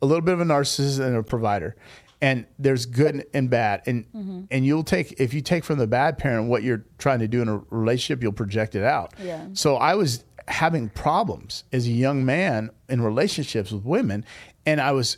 a little bit of a narcissist and a provider, and there's good and bad and mm-hmm. and you'll take if you take from the bad parent what you're trying to do in a relationship you'll project it out yeah. so i was having problems as a young man in relationships with women and i was